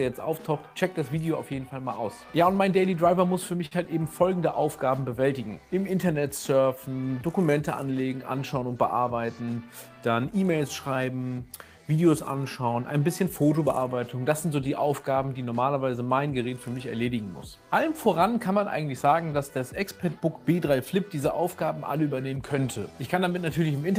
jetzt auftaucht. Checkt das Video auf jeden Fall mal aus. Ja, und mein Daily Driver muss für mich halt eben folgende Aufgaben bewältigen. Im Internet surfen, Dokumente anlegen, anschauen und bearbeiten, dann E-Mails schreiben, Videos anschauen, ein bisschen Fotobearbeitung. Das sind so die Aufgaben, die normalerweise mein Gerät für mich erledigen muss. Allem voran kann man eigentlich sagen, dass das Xpad Book B3 Flip diese Aufgaben alle übernehmen könnte. Ich kann damit natürlich im